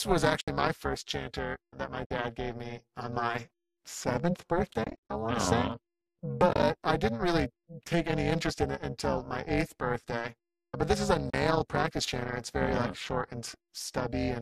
was actually my first chanter that my dad gave me on my seventh birthday, I want to say. But I didn't really take any interest in it until my eighth birthday. But this is a Naill practice chanter. It's very yeah. like short and stubby, and